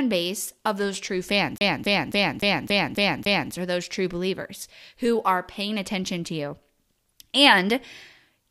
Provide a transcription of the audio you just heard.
base of those true fans or those true believers who are paying attention to you and